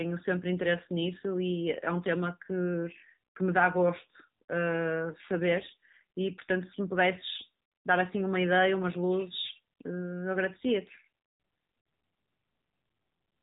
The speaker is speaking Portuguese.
Tenho sempre interesse nisso e é um tema que, que me dá gosto, eh, saber. E, portanto, se me pudesses dar assim uma ideia, umas luzes, eh, eu agradecia-te.